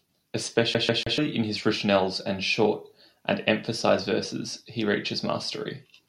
Especially in his ritornelles and short and emphasized verses he reaches mastery.